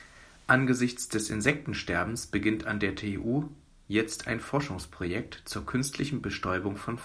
Angesichts des Insektensterbens beginnt an der TU jetzt ein Forschungsprojekt zur künstlichen Bestäubung von